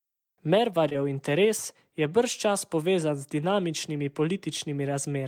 Mervarjev interes je bržčas povezan z dinamičnimi političnimi razmerami.